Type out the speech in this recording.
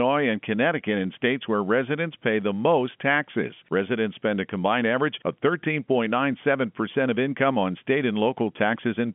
Illinois, and Connecticut in states where residents pay the most taxes. Residents spend a combined average of 13.97% of income on state and local taxes and